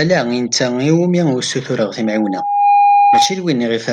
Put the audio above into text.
Ala i netta iwumi ur ssutureɣ timεiwna, mačči d win iɣef ara